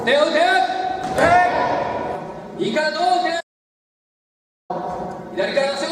手を打て右から打て左から足を